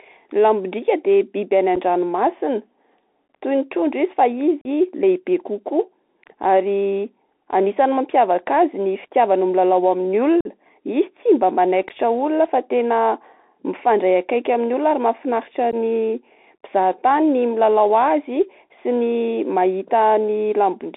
Ny lamboriaka de biby any andranomasina toy ny trondro izy fa izy lehibe kokoa ary anisan'ny mampiavaka azy ny fitiavany milalao amin'ny olona izy tsy mba manaikitra olona fa tena mifandray akaiky amin'ny olona ary mafinaritra ny mpizaha tany ny milalao azy sy ny mahita ny lamboriaka.